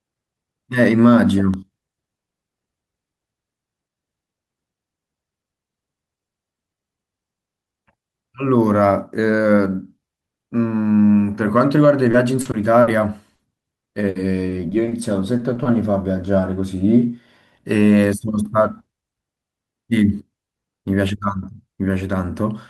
eh, immagino. Allora, eh, mm, per quanto riguarda i viaggi in solitaria, eh, io ho iniziato 7-8 anni fa a viaggiare così e sono stato... sì, mi piace tanto, mi piace tanto.